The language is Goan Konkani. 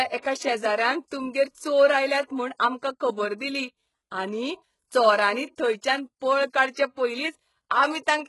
एका शेजाऱ्यान तुमगेर चोर आयल्यात म्हूण आमकां खबर दिली आनी चोरांनी थंयच्यान पळ काडचें पयलींच आमी तांका